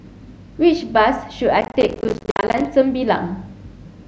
which bus should I take to Jalan Sembilang